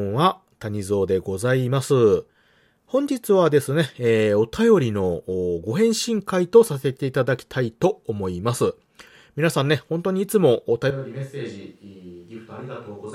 は、谷蔵でございます。本日はですね、えー、お便りのご返信会とさせていただきたいと思います。皆さんね、本当にいつもお便りメッセージ、ギフトありがとうござ